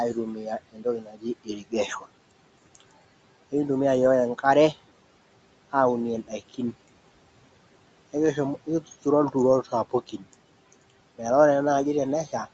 aitumiya entoki naji irrigation. Ekintumiya yook enkare aunie indakin. Ekituturo ilturot sapekin metaa ore naai tenesha